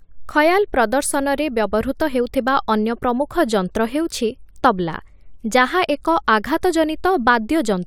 ଖୟାଲ୍‌ ପ୍ରଦର୍ଶନରେ ବ୍ୟବହୃତ ହେଉଥିବା ଅନ୍ୟ ପ୍ରମୁଖ ଯନ୍ତ୍ର ହେଉଛି ତବ୍‌ଲା, ଯାହା ଏକ ଆଘାତଜନିତ ବାଦ୍ୟଯନ୍ତ୍ର